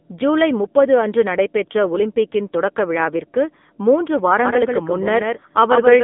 ஜூலை முப்பது அன்று நடைபெற்ற ஒலிம்பிக்கின் தொடக்க விழாவிற்கு மூன்று வாரங்களுக்கு முன்னர் அவர்கள்